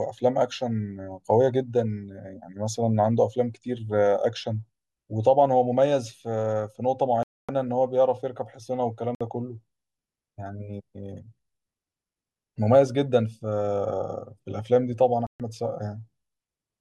أفلام أكشن قوية جدا يعني مثلا عنده أفلام كتير آه، أكشن وطبعا هو مميز في في نقطة معينة إن هو بيعرف يركب حصينة والكلام ده كله يعني مميز جدا في في الأفلام دي طبعا أحمد السقا يعني